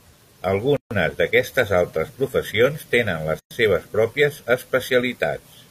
Algunes d'aquestes altres professions tenen les seves pròpies especialitats.